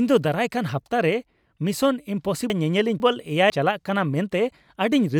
ᱫᱚ ᱫᱟᱨᱟᱭᱠᱟᱱ ᱦᱟᱯᱛᱟ ᱨᱮ ᱢᱤᱥᱚᱱ ᱤᱢᱯᱚᱥᱤᱵᱚᱞ ᱗ ᱧᱮᱧᱮᱞᱤᱧ ᱪᱟᱞᱟᱜ ᱠᱟᱱᱟ ᱢᱮᱱᱛᱮ ᱟᱹᱰᱤ